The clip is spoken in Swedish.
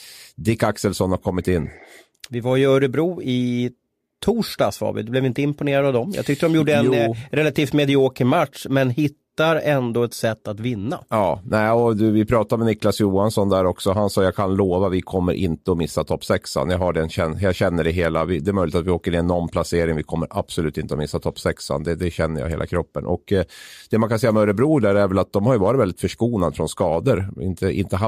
Dick Axelsson har kommit in. Vi var i Örebro i torsdags Fabi, du blev inte imponerad av dem. Jag tyckte de gjorde en jo. Eh, relativt medioker match men hit hittar ändå ett sätt att vinna. Ja, nej, och du, vi pratade med Niklas Johansson där också. Han sa jag kan lova vi kommer inte att missa topp 6 jag, har den, jag känner det hela. Det är möjligt att vi åker ner någon placering. Vi kommer absolut inte att missa topp 6 det, det känner jag hela kroppen. Och eh, det man kan säga med Örebro där är väl att de har ju varit väldigt förskonade från skador. Inte, inte haft